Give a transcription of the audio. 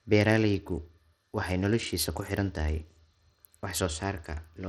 Beeralaygu waxa uu noloshiisu ku xidhan tahay wax soo saarka